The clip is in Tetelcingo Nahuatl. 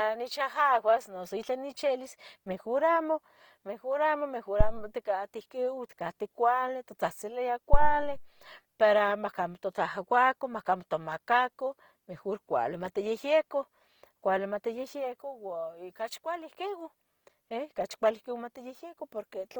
nech ahahbas noso itlah nechilbis mejor amo, mejor amo, mejor amo, ticateh ihquiu, itcateh cuali totzahtzilia cuali, para macamo tocuahcuaca para amo tomacacu, mejor cuali matiyehyicu, cuali matiyehyicu ua ocachi cuali ihquiu eh ocachi cuali ihquiu matiyehyecu, porque